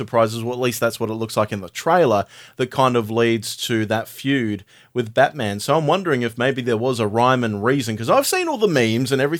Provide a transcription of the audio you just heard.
Enterprises, well, at least that's what it looks like in the trailer, that kind of leads to that feud with Batman. So I'm wondering if maybe there was a rhyme and reason because I've seen all the memes and everything